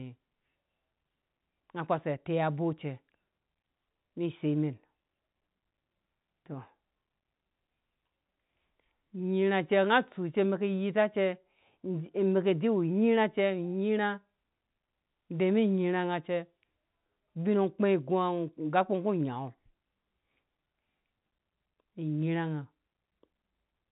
nga kpua sei alei abɔ ce ni sei mɛn tɔ nyirhã cɛ nga tsu ce baki yita ce maki diki wu nyirhã ce nyirã idɛ mi nyirhã nga cɛ bin ngo ku kpengɔ igungo ngaa kpi ngo ku nyango inyirha.